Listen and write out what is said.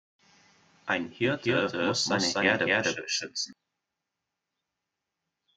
Ein Hirte muss seine Herde beschützen.